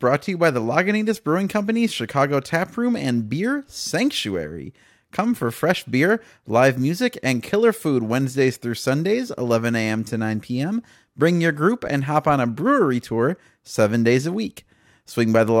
brought to you by the Lagunitas Brewing Company's Chicago Tap Room and Beer Sanctuary. Come for fresh beer, live music, and killer food Wednesdays through Sundays, 11 a.m. to 9 p.m. Bring your group and hop on a brewery tour seven days a week. Swing by the